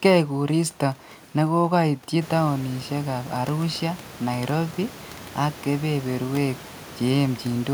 koristo nekokaityi taonisheka Arusha, Nairobiak kebeberwek cheemjindos